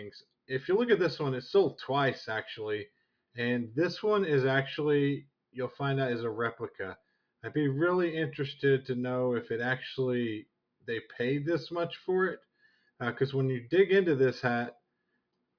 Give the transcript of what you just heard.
if you look at this one, it's sold twice actually, and this one is actually you'll find out is a replica. I'd be really interested to know if it actually they paid this much for it, because uh, when you dig into this hat,